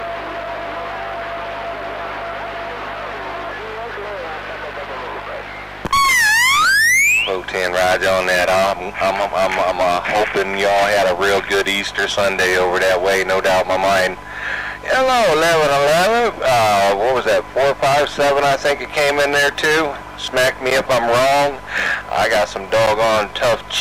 Ten ride on that. I'm, I'm, I'm, I'm uh, hoping y'all had a real good Easter Sunday over that way. No doubt in my mind. Hello, 1111. Uh, what was that, 457 I think it came in there too. Smack me if I'm wrong. I got some doggone tough